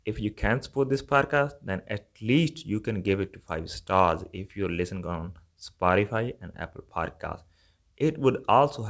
if you can support this podcast then at least you can give it to five stars if you're listening on spotify and apple podcast it would also